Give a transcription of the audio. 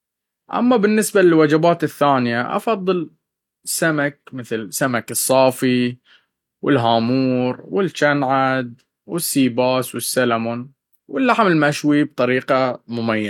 اما بالنسبة للوجبات الثانية افضل السمك ( مثل سمك الصافي و الهامور و الكنعد و السيباس والسلمون ) واللحم المشوي بطريفة مميزة